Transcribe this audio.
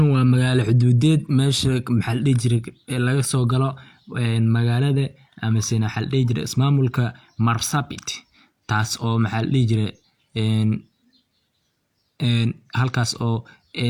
waa magala xuduudey, mesha maxa ladhihi jiree ee lagasoo galo magalada ama mesen maxa ladhihi jire ismamulka marsabit taaso maxa ladhihi jiree een halkaaso een